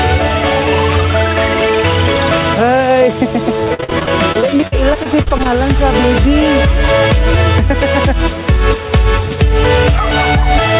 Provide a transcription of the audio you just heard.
Hi! Hindi ka ila kasi pangalan sa movie.